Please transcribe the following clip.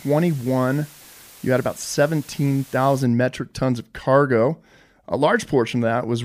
21. You had about 17,000 metric tons of cargo. A large portion of that was